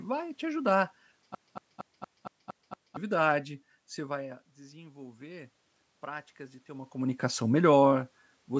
vai te ajudar a produtividade, você vai ah, desenvolver práticas de ter uma comunicação melhor,